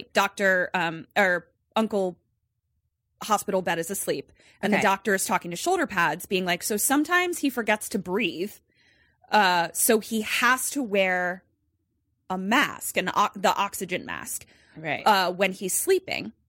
Doctor um, or Uncle hospital bed is asleep and okay. the doctor is talking to shoulder pads being like so sometimes he forgets to breathe uh, so he has to wear a mask and o- the oxygen mask right uh, when he's sleeping